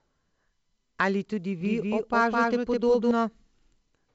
Ali tudi vi opažate podobno?